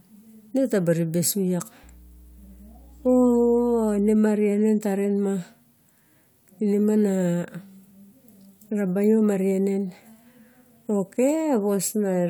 nataba ribe su lak. Onima a rienen taren ma, ne ma, na reba io ma rienen, ok avas